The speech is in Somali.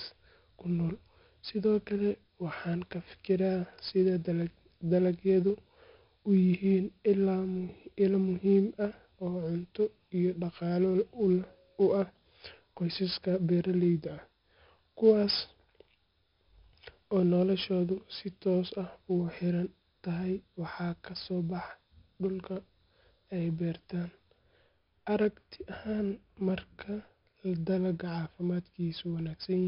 ku nool. Sidoo kale, waxaan ka fikiraa sida dalagyadu u yihiin il muhiim ah oo cunto iyo dhaqaale u ah qoysaska beeraleyda ah, kuwaas oo noloshoodu si toos ah ugu xiran tahay waxa ka soo baxa dhulka ay beerteen. Aragti ahaan, marka dalag caafimaadkiisu wanaagsan